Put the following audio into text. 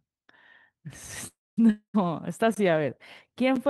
es- no, está así. A ver, ¿quién fue